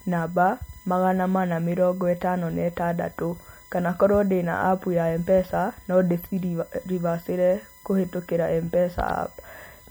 namba magana mana mĩrongo ĩtano na ĩtandatũ kana korwo ndĩ na App ya M-pesa no ndĩci reverse kũhĩtũkĩra M-pesa App.